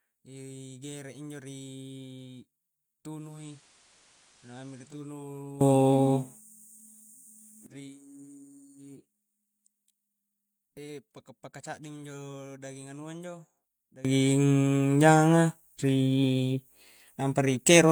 gere injo ri tunui punna maing mi di tunu ri paka-paka caddi minjo daging anua injo daging jangang a rii, nampa ri kero